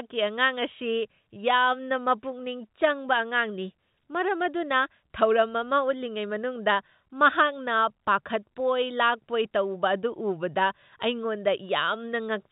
ꯑꯉꯥꯡ ꯑꯁꯤ ꯌꯥꯝꯅ ꯃꯄꯨꯛꯅꯤꯡ ꯆꯪꯕ ꯑꯉꯥꯡꯅꯤ, ꯃꯔꯝ ꯑꯗꯨꯅ ꯊꯧꯔꯝ ꯑꯃ ꯎꯠꯂꯤꯉꯩ ꯃꯅꯨꯡꯗ ꯃꯍꯥꯛꯅ ꯄꯥꯈꯠꯄꯣꯏ ꯂꯥꯛꯄꯣꯏ ꯇꯧꯕ ꯑꯗꯨ ꯎꯕꯗ ꯑꯩꯉꯣꯟꯗ ꯌꯥꯝꯅ ꯉꯛꯄ